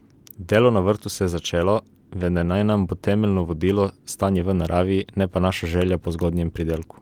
Delo na vrtu se je začelo, vendar naj nam bo temeljno vodilo stanje v naravi, ne pa naša želja po zgodnjem pridelku.